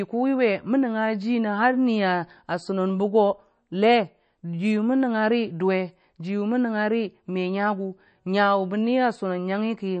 kʊwiwe mən nəngngə ji yobi kʊwiwe mən nəngngə ji nə har ni ə sʊnanbe go le jiwe mən nəngngə ri dʊwe jiwe mən nangngari me ngəgʊ dʊwe ngawe bə ni ə sʊnənbe go le jiwe